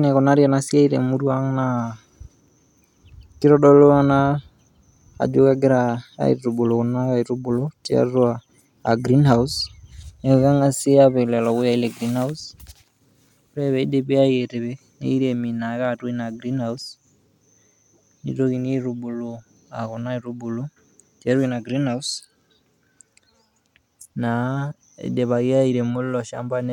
enikunari ena siai te murua ang' naa kitodolu ena ajo kegira aitubulu kuna aitubulu tiatua greenhouse, aa keng'asi apik lelo puyai le greenhouse ore peidipi, neiremi naake atua ina greehouse, nitokini aitubulu a kuna aitubulu tiatua ina greenhouse naa idipaki airemo ilo shamba,